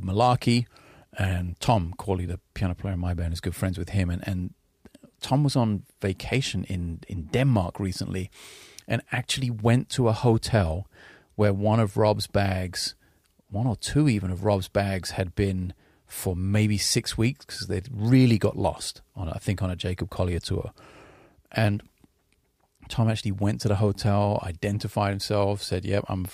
Mullarkey. And Tom Cawley, the piano player in my band, is good friends with him. And, and Tom was on vacation in, in Denmark recently and actually went to a hotel where one of Rob's bags, one or two even of Rob's bags, had been for maybe six weeks because they'd really got lost on, I think, on a Jacob Collier tour. And Tom actually went to the hotel, identified himself, said, Yep, I'm a